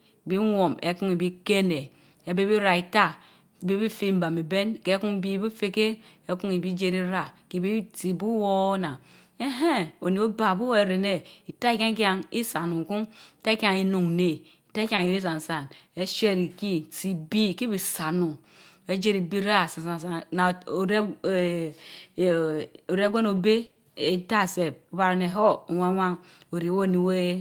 bil woor, etun guomos woarm etku obri keunch, ebch bai ra itaa bela bii Feh abnam iben, keh kun obii beh bii fen keh, ehun obli sive Jirah keh bitsi bu woor cbah Innan enheen! onli bu ergh eneh, ita a ken kien, I sa onun kury ita kien innun neh, ita kien iken tsan tson eshieren ikii tsi ibii ki i saronun, etile reh Ibii Jii rah tsantsansan, eshiereh ikii tsi ibii hii isaonun, edieren Ibii rah tsi san sansan nah oreg eeshoeeh oregwen obeh itaa sef oba min ench huh! owan wa onii